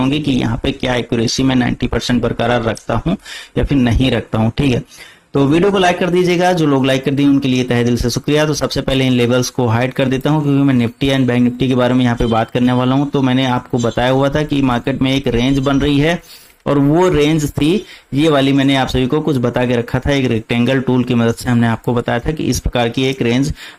होंगे कि यहाँ पे क्या एक्यूरेसी में नाइन्टी परसेंट बरकरार रखता हूँ या फिर नहीं रखता हूँ ठीक है तो वीडियो को लाइक कर दीजिएगा जो लोग लाइक कर दिए उनके लिए तहे दिल से शुक्रिया तो सबसे पहले इन लेवल्स को हाइड कर देता हूं क्योंकि मैं निफ्टी एंड बैंक निफ्टी के बारे में यहाँ पे बात करने वाला हूं तो मैंने आपको बताया हुआ था कि मार्केट में एक रेंज बन रही है और वो रेंज थी ये वाली मैंने आप सभी को कुछ बता के रखा था एक रेक्टेंगल टूल की मदद से हमने आपको बताया था कि इस प्रकार की एक रेंज